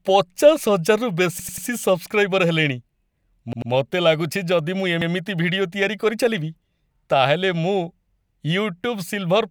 ପଚାଶ ହଜାରରୁ ବେଶି ସବ୍‌ସ୍କ୍ରାଇବର୍ ହେଲେଣି । ମତେ ଲାଗୁଛି ଯଦି ମୁଁ ଏମିତି ଭିଡିଓ ତିଆରି କରିଚାଲିବି, ତା'ହେଲେ ମୁଁ "ୟୁଟ୍ୟୁବ୍ ସିଲ୍‌ଭର୍